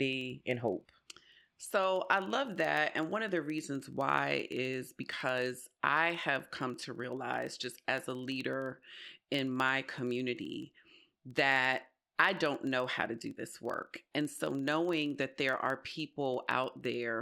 equity, and hope. So I love that. And one of the reasons why is because I have come to realize, just as a leader in my community, that I don't know how to do this work. And so knowing that there are people out there